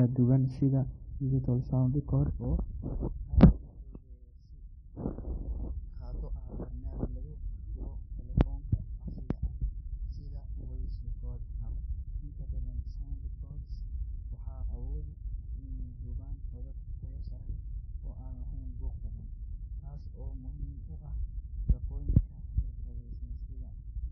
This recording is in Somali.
duwan sida digital sound recorders oo aad u fudud in la qaato, iyo barnaamijyo lagu rakibo taleefannada casriga ah sida Voice Recorder app. Inta badan sound recorders waxay awoodaan inay duubaan codad tayo sare leh oo aan lahayn buuq badan, taas oo muhiim u ah shaqooyinka xirfadlayaasha sida